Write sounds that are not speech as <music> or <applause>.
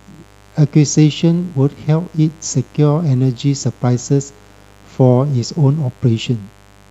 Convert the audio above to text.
<unintelligible> acquisition would help it secure energy <unintelligible> for its own operation